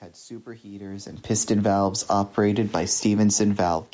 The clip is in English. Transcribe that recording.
had superheaters and piston valves operated by Stephenson valve